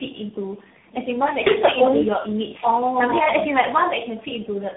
fit into as in one that can fit into your image something like that as in one that can fit into the